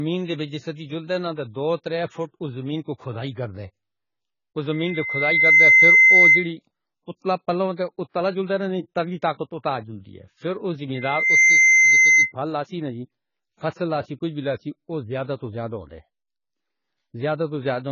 زمین پے جس طرح جو کھدائی دو تِنّہ فٹ اُس زمین کو کھدائی کر دے۔ اُس زمین کو کھدائی کر دے۔ پھر او جُری اوتلے پلے پے او تلک جو ہوندا ہے نا جی، تریّ طاقت اُتار جولدی ہے پھر او زمیندار اُس پے جس حالت پھل لاسی نا جی، فصل لاسی کجھ وی لاسی۔ او زیادہ توں زیادہ ہوندا ہے۔ زیادہ توں زیادہ